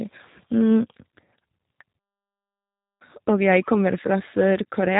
jeg og jeg kommer fra Sør-Korea.